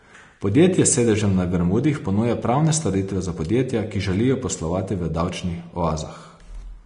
Podjetje s sedežem na Bermudih ponuja pravne storitve za podjetja, ki želijo poslovati v davčnih oazah.